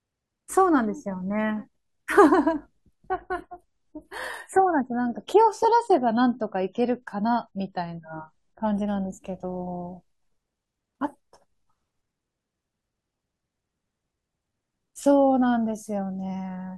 そうなんですよね。そうなんです。なんか気をそらせばなんとかいけるかなみたいな感じなんですけど、あ、そうなんですよね。